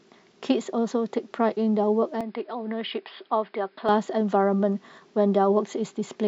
kids also take pride in their work and take ownership of their class environment when their work is displayed